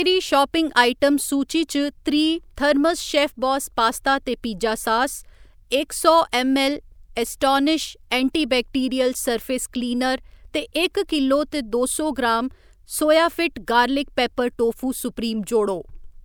मेरी shopping item सूची च त्रीह्‌ थर्मस शेफबास पास्ता ते पिज्जा सास, इक सौ ml Astonish antibacterial surface cleaner ते इक किलो ते दो सौ gram Soyafit garlic pepper tofu supreme जोड़ो